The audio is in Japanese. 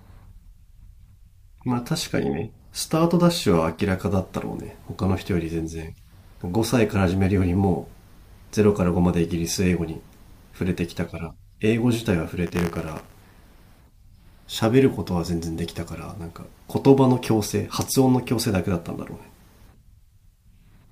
まあ確かにねスタートダッシュは明らかだったろうね他の人より全然5歳から始めるよりも0から5までイギリス英語に触れてきたから英語自体は触れてるから喋ることは全然できたからなんか言葉の矯正発音の矯正だけだったんだろうね